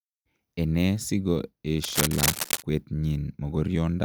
ene sigo esho-o lakwetnyin mogoryondani